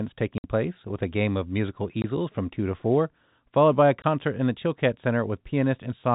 taking place with a game of musical easels from 2 to 4, followed by a concert in the Chilkat Center with pianist and